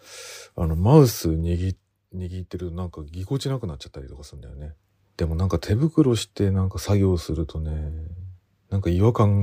あの、マウス握、握ってるとなんかぎこちなくなっちゃったりとかするんだよね。でもなんか手袋してなんか作業するとね、なんか違和感